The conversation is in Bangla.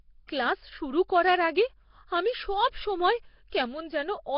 ক্লাস শুরু করার আগে আমি সবসময় কেমন যেন